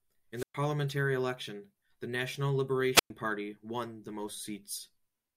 In parliamentary election, the National Liberation Party won the mosts seats.